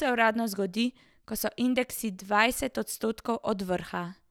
se uradno zgodi, ko so indeksi dvajset odstotkov od vrha.